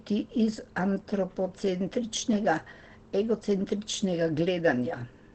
iz antropocentričnega, egocentričnega gledanja.